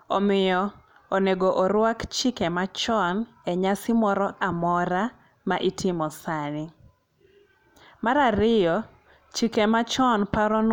Omiyo onego orwak chike machon e nyasi moro amora ma itimo sani. Mar ariyo, chike machon paronwa